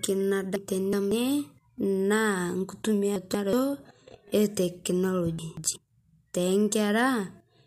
nadamu tene naa nkitumiaroto e technology, te nkera